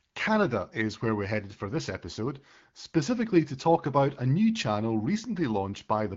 Canada is where we're headed for this episode, specifically to talk about a new channel recently launched by the